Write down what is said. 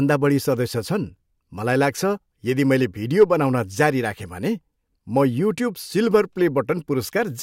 बढी सदस्य छन्। मलाई लाग्छ, यदि मैले भिडियो बनाउन जारी राखेँ भने, म युट्युब सिल्भर प्ले बटन पुरस्कार